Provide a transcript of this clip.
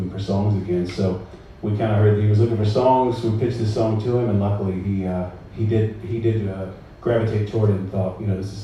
for songs again. So we kind of heard that he was looking for songs. we pitched this song to him, and luckily he uh, he did he did uh, gravitate toward it and thought, you know, this is